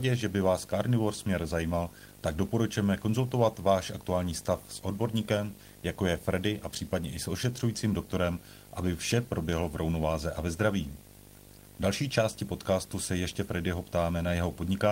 že by vás carnivore směr zajímal, tak doporučujeme konzultovat váš aktuální stav s odborníkem, jako je Freddy a případně i s ošetřujícím doktorem, aby vše proběhlo v rovnováze a ve zdraví. V další části podcastu se ještě Freddyho ptáme na jeho podnikání,